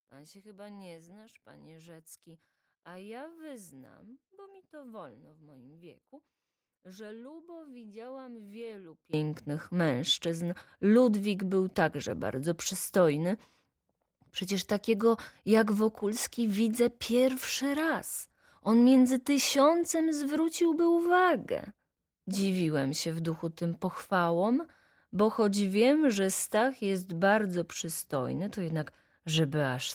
Pan się chyba nie znasz, panie Rzecki, a ja wyznam, bo mi to wolno w moim wieku – że lubo widziałam wielu pięknych mężczyzn. Ludwik był także bardzo przystojny. Przecież takiego jak Wokulski widzę pierwszy raz. On między tysiącem zwróciłby uwagę. Dziwiłem się w duchu tym pochwałom, bo choć wiem, że Stach jest bardzo przystojny, to jednak, żeby aż